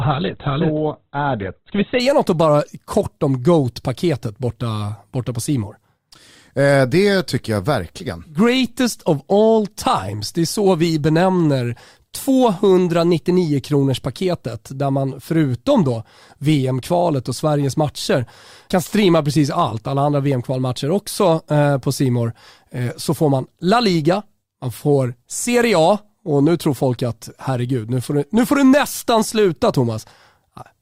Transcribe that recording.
härligt, härligt. Så är det. Ska vi säga något och bara kort om GOAT-paketet borta, borta på Simor? Eh, det tycker jag verkligen. Greatest of all times, det är så vi benämner 299 kronors paketet där man förutom då VM-kvalet och Sveriges matcher kan streama precis allt, alla andra VM-kvalmatcher också eh, på Simor. Eh, så får man La Liga, man får Serie A och nu tror folk att herregud, nu får du, nu får du nästan sluta Thomas.